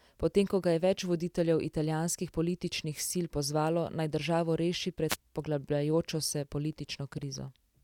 potem ko ga je več voditeljev italijanskih političnih sil pozvalo, naj državo reši pred poglabljajočo se politično krizo.